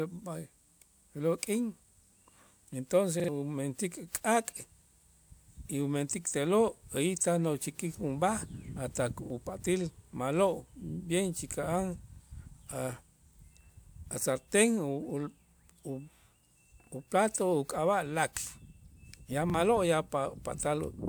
b'ay je'lo' k'in, entonces umentik k'aak' y umentik te'lo' alli tan uchikil ub'aj hasta ku'upat'äl ma'lo' bien chika'an a' sartén u- u- u plato uk'ab'a' lak ya ma'lo' ya pa- patal